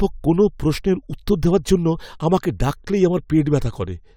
কোনো প্রশ্নের উত্তর দেওয়ার জন্য আমাকে ডাকলেই আমার পেটে ব্যথা করে।